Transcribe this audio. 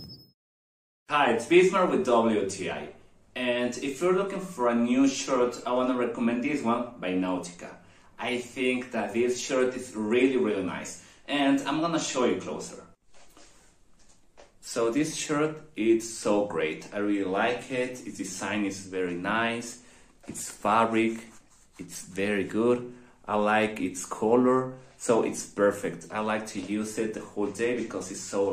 Hi, it's Bismarck with WTI. And if you're looking for a new shirt, I want to recommend this one by Nautica. I think that this shirt is really, really nice. And I'm gonna show you closer. So this shirt is so great. I really like it. Its design is very nice. Its fabric, it's very good. I like its color, so it's perfect. I like to use it the whole day because it's so